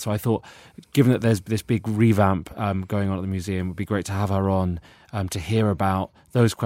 So I thought, given that there's this big revamp um, going on at the museum, it would be great to have her on um, to hear about those